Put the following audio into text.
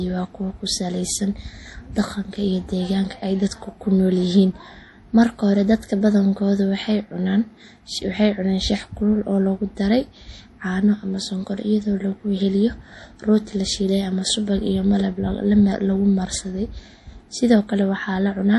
waa kuwo ku saleysan dhaqanka iyo deegaanka ay dadku ku nool yihiin. Marka hore dadka badankoodu waxay cunaan shaah kulul oo lagu daray caano ama sonkor iyadoo lagu weheliyo rooti la shiilay ama subag iyo malab lagu marsaday. Sidoo kale waxaa la cunaa